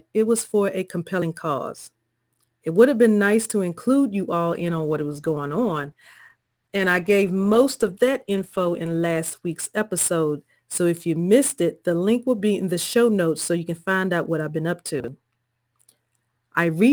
it was for a compelling cause. It would have been nice to include you all in on what was going on, and I gave most of that info in last week's episode. So if you missed it, the link will be in the show notes so you can find out what I've been up to. I